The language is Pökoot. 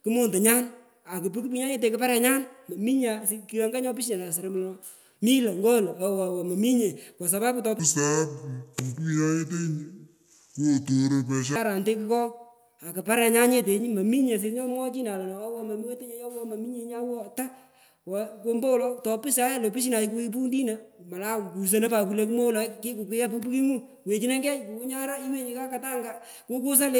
Kumonto nyan akupiki puki nyan nyete ku patenyan mominye asis anga nyopushina korom lo mi lo ngo lo awowo mominye kwa sapapu to pustah ye pukipuki. Nyan nyetenyu kotoron pesharonete kukogh akuparengu nyetenyu mominye asis nyomwochinan lo ewo mominye ewo ata kwombowolo topustan ye lo opushinan kugh puntino molai gusonoi pat lo kulensuni kikaagha puki pukingu hechino kegh kunyara iwenyi nga katanya kugusan